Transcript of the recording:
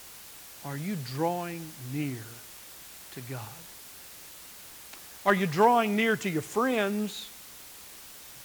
are you drawing near to God? Are you drawing near to your friends,